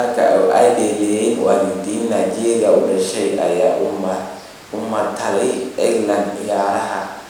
saka oo ay dhaleen waalidiin Nigeria u dhashay ayaa u matalay England ciyaaraha